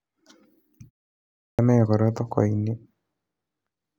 me goro thoko-inĩ